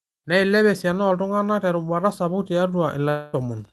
niilep esiana oo iltung'anak te rubata sapuk tiatua ilarin tomon